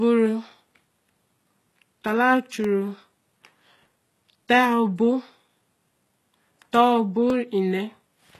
ree haa lee a chuu haa obo ree nee